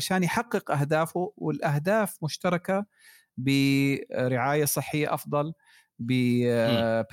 علشان يحقق اهدافه والاهداف مشتركه برعايه صحيه افضل ببيشنت